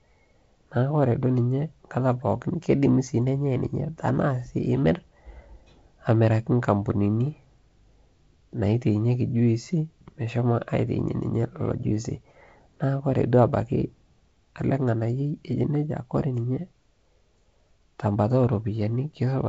naa